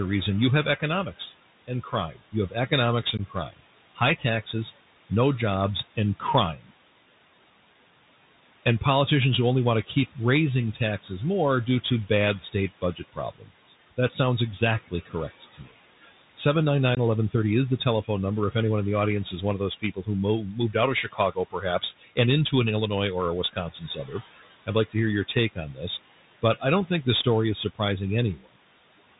a reason, you have economics and crime. You have economics and crime. High taxes, no jobs, and crime. And politicians who only want to keep raising taxes more due to bad state budget problems. That sounds exactly correct to me. 799 1130 is the telephone number. If anyone in the audience is one of those people who mo- moved out of Chicago, perhaps, and into an Illinois or a Wisconsin suburb, I'd like to hear your take on this. But I don't think this story is surprising anyone.